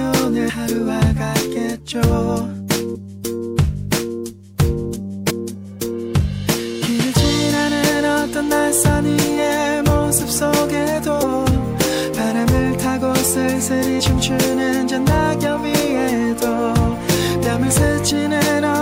하루와 같겠죠 길을 지나는 어떤 낯선 이의 모습 속에도 바람을 타고 슬슬히 춤추는 저 낙엽 위에도 땀을 스치는